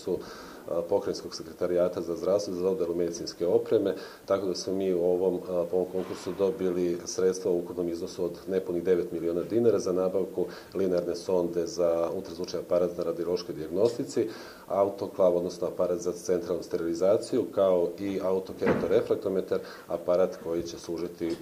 pokrenjskog sekretarijata za zdravstvo za dodelu medicinske opreme, tako da smo mi u ovom, po konkursu dobili sredstva u ukupnom iznosu od nepunih 9 miliona dinara za nabavku linarne sonde za ultrazvučaj aparat na radiološkoj diagnostici, autoklav, odnosno aparat za centralnu sterilizaciju, kao i autokeratorefraktometar, aparat koji će služiti